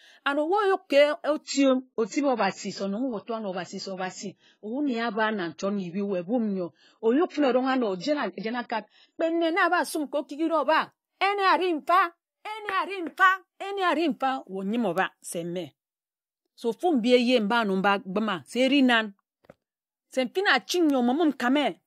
and ye oyuk ka otip obhasi se nnon weh ótor ano abhasi se ebu nne ába na nchort ńyi îbe ye buum ńyor oyuk fene erońg ano ojen ejen- a- akad kpe nne na āba sūm ka okik óba ene ari mfa ene ari mfa ene ari mfa weh ōnyime obak se mme se ofu mbi eje mba áno mba kpime se erinan se mfin achin ńyi amomim nkame.